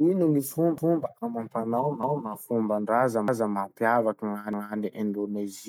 Ino gny fomba amam-panao na fomban-draza mampiavaky gn'any Indonezia